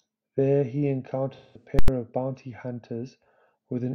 There, he encounters pair of bounty hunters with an